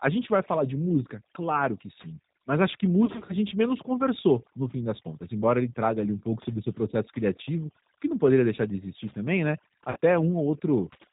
A gente vai falar de música? Claro que sim. Mas acho que música é o que a gente menos conversou, no fim das contas. Embora ele traga ali um pouco sobre o seu processo criativo, que não poderia deixar de existir também, né? Até um ou outro,